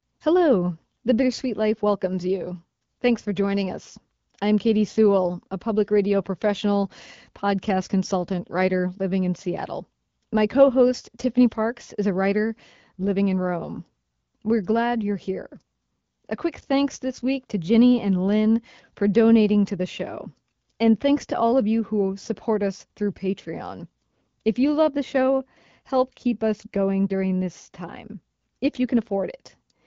Hello, The Bittersweet Life welcomes you. Thanks for joining us. I'm Katy Sewall, a public radio professional, podcast consultant, writer living in Seattle. My co host, Tiffany Parks, is a writer living in Rome. We're glad you're here. A quick thanks this week to Ginny and Lynn for donating to the show. And thanks to all of you who support us through Patreon. If you love the show, help keep us going during this time, if you can afford it.